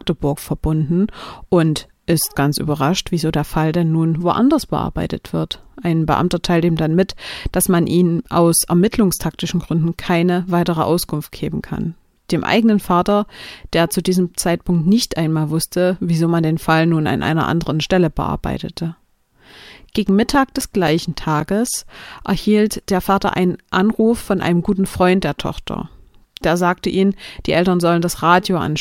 Magdeburg verbunden und ist ganz überrascht, wieso der Fall denn nun woanders bearbeitet wird. Ein Beamter teilt ihm dann mit, dass man ihm aus ermittlungstaktischen Gründen keine weitere Auskunft geben kann. Dem eigenen Vater, der zu diesem Zeitpunkt nicht einmal wusste, wieso man den Fall nun an einer anderen Stelle bearbeitete. Gegen Mittag des gleichen Tages erhielt der Vater einen Anruf von einem guten Freund der Tochter. Der sagte ihnen, die Eltern sollen das Radio